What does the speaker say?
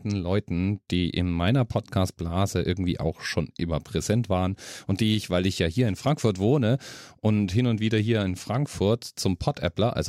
Leuten, die in meiner Podcast-Blase irgendwie auch schon immer präsent waren und die ich, weil ich ja hier in Frankfurt wohne und hin und wieder hier in Frankfurt zum Pod-Appler, also